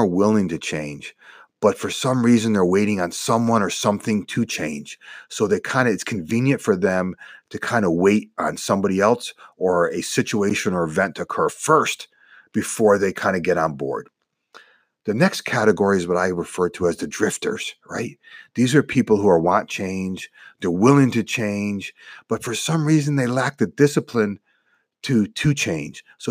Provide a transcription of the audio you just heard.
are willing to change, but for some reason they're waiting on someone or something to change. So they kind of it's convenient for them to kind of wait on somebody else or a situation or event to occur first before they kind of get on board. The next category is what I refer to as the drifters, right? These are people who are want change, they're willing to change, but for some reason they lack the discipline to to change. So